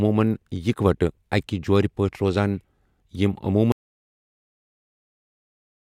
عموٗمَن اکوٹہٕ اَکہِ جورِ پٲٹھۍ روزان یِمۍ عموٗمَن